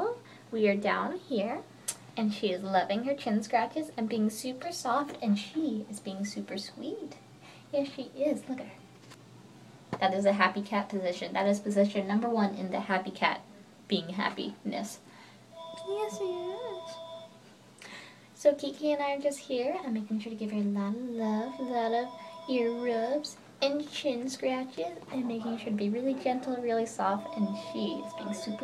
we are down here and she is loving her chin scratches and being super soft and she is being super sweet. Yes, she is. Look at her. That is a happy cat position. That is position number one in the happy cat being happiness yes, yes. So Kiki and I are just here. I'm making sure to give her a lot of love, a lot of ear rubs and chin scratches. and making sure to be really gentle, really soft, and she is being super